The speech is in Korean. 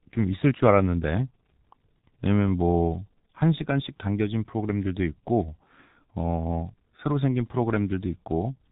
좀 있을 줄 알았는데 왜냐면 뭐 한 시간씩 당겨진 프로그램들도 있고 어 새로 생긴 프로그램들도 있고